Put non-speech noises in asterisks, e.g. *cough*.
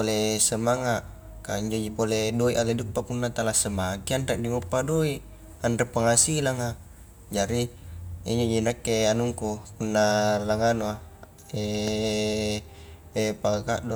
pole semangat kah injoji pole doi a la diuppa, punna tala semagatki anre diuppa doi, anre penghasilanga, jari injoji nakke anungku, punna la nganua *hesitation* pakaddoroa